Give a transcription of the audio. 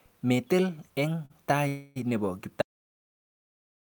Metel eng tai nebo kiptang'anyit.